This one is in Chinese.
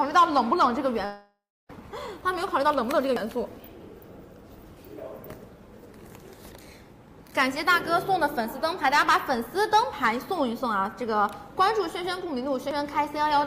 虑到冷不冷这个元他没有考虑到冷不冷这个元素。感谢大哥送的粉丝灯牌，大家把粉丝灯牌送一送啊！这个关注轩轩不迷路，轩轩开 C 幺幺